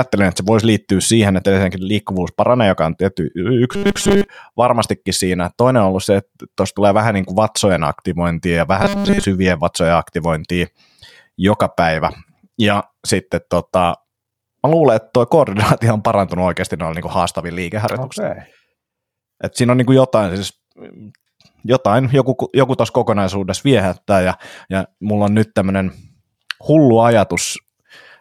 ajattelen, että se voisi liittyä siihen, että ensinnäkin liikkuvuus paranee, joka on tietty yksi, yksi syy varmastikin siinä. Toinen on ollut se, että tuossa tulee vähän niin kuin vatsojen aktivointia ja vähän mm. semmoisia syvien vatsojen aktivointia joka päivä. Ja sitten tota, mä luulen, että tuo koordinaatio on parantunut oikeasti noilla niin haastavin liikeharjoituksilla. Okay. Et siinä on kuin jotain, siis jotain, joku, joku tuossa kokonaisuudessa viehättää ja, ja mulla on nyt tämmöinen hullu ajatus